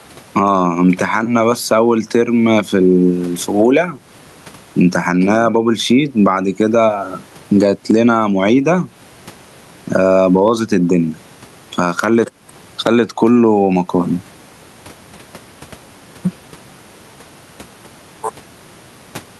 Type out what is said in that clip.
اه امتحنا بس اول ترم في ال- في اولى امتحناه بابل شيت بعد كده جات لنا معيدة آه بوظت الدنيا فخلت خلت كله مقالي